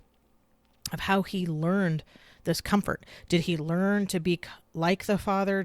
of how he learned this comfort. Did he learn to be like the Father?